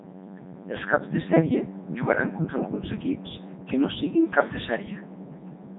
Els caps de sèrie jugaran contra alguns equips que no siguin cap de sèrie.